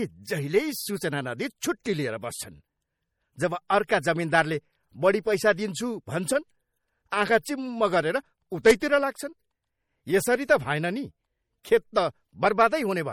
जहिल्यै सूचना नदिई छुट्टी लिएर बस्छन्। जब अर्का जमिनदारले बढी पैसा दिन्छु भन्छन्, आँखा चिम्म गरेर उतैतिर लाग्छन्। यसरी त भएन नि! खेत त बर्बादै हुनेभयो